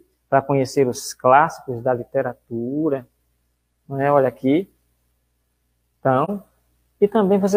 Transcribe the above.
para conhecer os clássicos da literatura, não é? Olha aqui. Então, e também você